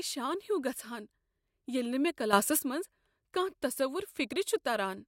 پریشان ہیُو گژھان ییٚلہ نہٕ مےٚ کلاسس منٛز کانٛہہ تصور فکر چھ تران۔